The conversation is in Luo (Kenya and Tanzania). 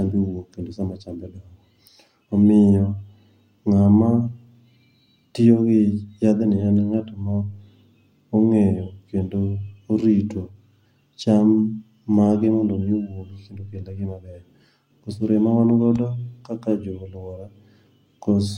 chmbe owuok kendo sama chambe dongo. Omiyo ng'ama tiyo gi yadhni en ng'at ma ong'eyo kendo orito cham mage mondo omi owuog kendo maber, mawan godo kaka jonyoluoro, koso